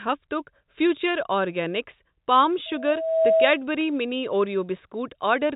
ہفتک future organics palm sugar تہٕ Cadbury mini Oreo biscuit order